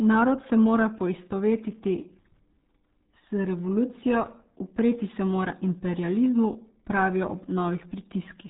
Narod se mora poistovetiti z Revolucijo, upreti se mora imperializmu, pravijo ob novih pritiskih.